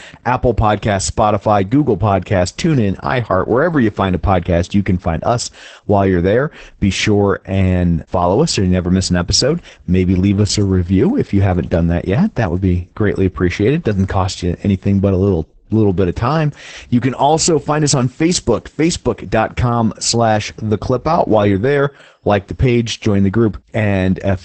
Apple Podcast, Spotify, Google Podcast, TuneIn, iHeart wherever you find a podcast, you can find us while you're there. Be sure and follow us so you never miss an episode. Maybe leave us a review if you haven't done that yet. That would be greatly appreciated. Doesn't cost you anything but a little little bit of time. You can also find us on Facebook, facebook.com slash the clip out while you're there. Like the page, join the group. And if